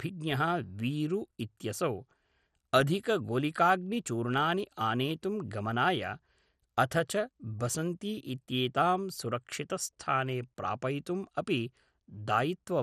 अनभिज्ञः वीरु इत्यसौ अधिकगोलिकाऽग्निचूर्णानि आनेतुं गमनाय अथ च बसन्ती इत्येतां सुरक्षितस्थाने प्रापयितुम् अपि दायित्वभाक्